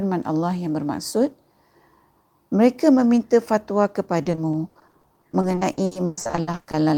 firman Allah yang bermaksud mereka meminta fatwa kepadamu mengenai masalah kalalah.